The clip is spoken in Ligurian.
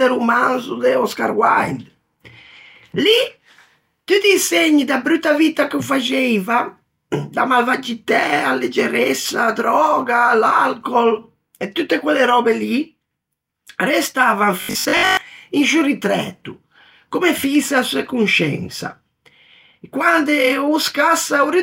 romanzo de Oscar Wilde. Lì, tutti i segni da brutta vitta che o faxeiva, da malvagitæ, a leggeressa, a dröga, l'alcol, e tutte quelle röbe lì, restavan fissæ in sciô ritræto, comme fïse a seu consciensa. Quande o scassa o